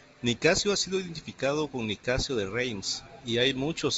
Nicasio ha sido identificado con Nicasio de Reims, y hay muchos